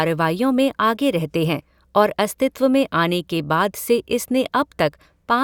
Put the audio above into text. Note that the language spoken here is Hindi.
कार्रवाइयों में आगे रहते हैं और अस्तित्व में आने के बाद से इसने अब तक पाँच